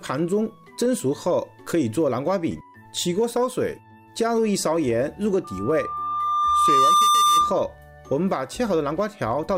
盘中，蒸熟后可以做南瓜饼。起锅烧水，加入一勺盐，入个底味。水完全沸腾后，我们把切好的南瓜条倒